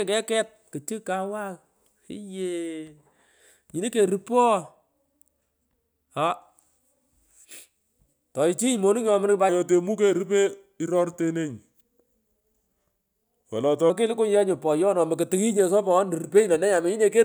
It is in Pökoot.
kegh ket kicho kawagh iyeeeeh nyini kerupu ooh aah kumung toichinyi monung nyomunung pat nyotoimukenyi rupe irortenenyi wolo tokilukunyi nyu poyon mokotuwunyi nyeso peghon irupenyii lone nya nyini